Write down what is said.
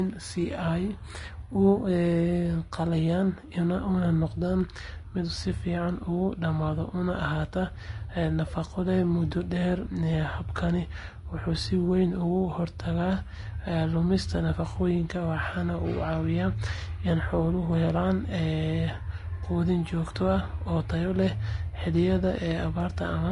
si ay u qalleeyaan una noqdaan mid si fiican u dhadhamiya una ahaata nafaqo leh muddo dheer. Habkani wuxuu si weyn uga hortagaa lumista nafaqooyinka, waxaana uu caawiyaa in xooluhu helaan quudin joogto ah oo tayo leh xilliyada abaarta